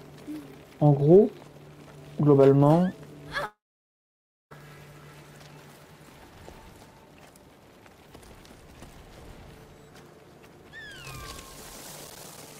En gros, globalement...